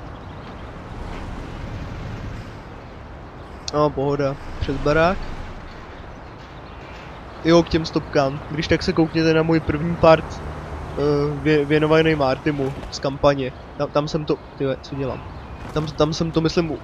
No, pohoda. Přes barák jo, k těm stopkám. Když tak se koukněte na můj první part uh, vě, věnovaný Martimu z kampaně. Tam, tam jsem to... ty co dělám? Tam, tam jsem to, myslím,